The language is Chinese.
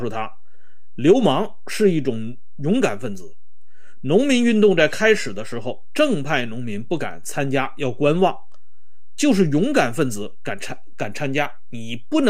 诉他：“流氓是一种勇敢分子。农民运动在开始的时候，正派农民不敢参加，要观望，就是勇敢分子敢参敢参加。你不能